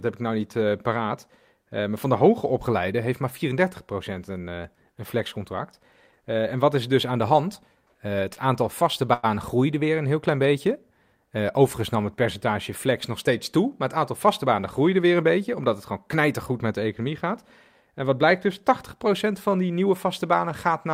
heb ik nou niet paraat. maar van de hoge opgeleide heeft maar 34% een, een flexcontract. en wat is er dus aan de hand? het aantal vaste banen groeide weer een heel klein beetje. overigens nam het percentage flex nog steeds toe, maar het aantal vaste banen groeide weer een beetje, omdat het gewoon goed met de economie gaat. En wat blijkt dus, 80% van die nieuwe vaste banen gaat